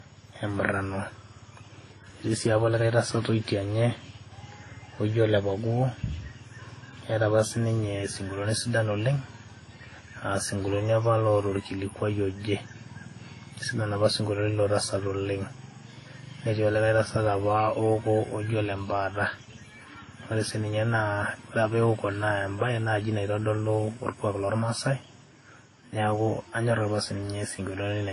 emurrano etii sii apa olikae tasat oitianye oji ole pakuo eeta apa sininye sinkolioni sidan oleng asinkolioni apa loota orkilikwai oje isidan apa isinkolioni lilo tasat oleng netii olikae tasat apa ooko oji ole mpaata ore sininye naa oreapa ewoko naa embaye naaji naitodolu orkuak lormasae neeku anyorr apa sininye isinkolioni